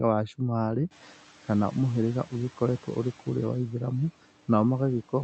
wa Sumarĩ kana mũhĩrĩga ũgĩkoretwo ũrĩkũrĩa wa Ithĩramu. Nao magagĩkorwo